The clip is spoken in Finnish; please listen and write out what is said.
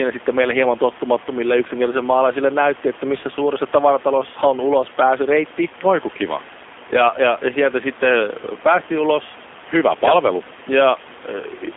siinä sitten meille hieman tottumattomille yksinkertaisen maalaisille näytti, että missä suuressa tavaratalossa on ulos pääsyreitti. Oi kiva. Ja, ja, ja sieltä sitten päästi ulos. Hyvä palvelu. Ja, ja